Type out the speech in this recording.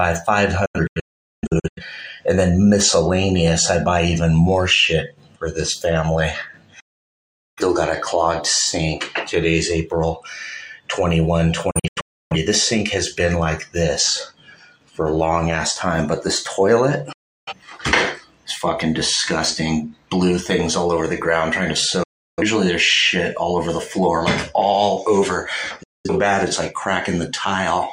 buy 500 in food. And then miscellaneous, I buy even more shit for this family. still got a clogged sink. Today's April 21, 2023. This sink has been like this for a long ass time, but this toilet it's fucking disgusting. blue things all over the ground trying to soak Usually there's shit all over the floor, like all over. so bad it's like cracking the tile.